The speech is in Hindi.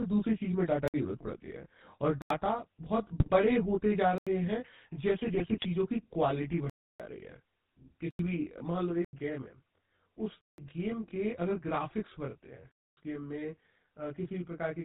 दूसरी चीज़ में डाटा की ज़रूरत पड़ती है और डाटा बहुत बड़े होते जा रहे हैं जैसे जैसे चीज़ों की क्वालिटी बढ़ती जा रही है किसी भी मान लो गेम है उस गेम के अगर ग्राफिक्स बढ़ते हैं गेम में किसी भी प्रकार के